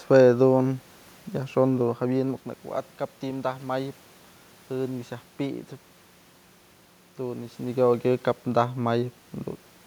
jue dun yajxon dun jawi'in muk nëkë wa'atëp kap ti'i taj mayëp jë këx yaj pisëp jadun nëkx nakyokyë kap taj mayëp dunt's